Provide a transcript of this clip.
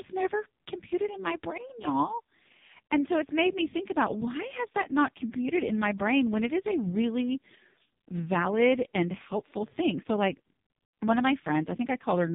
just never computed in my brain y'all and so it's made me think about why has that not computed in my brain when it is a really valid and helpful thing so like one of my friends, I think I called her